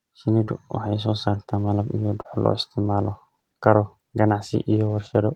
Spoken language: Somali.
Shinnidu waxay soo saartaa malab iyo dhux loo isticmaali karo ganacsi iyo warshado.